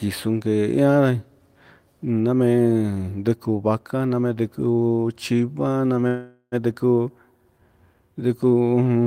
kixuu ngueña un ndamen ndekuu vakana me'en ndekuu, chuchí vaname ndekuu, ndekuu jun